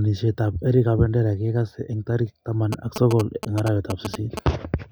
Stakanishet ap eric kabendera kegasei tarik taman ak sogol eng arawet ap sisit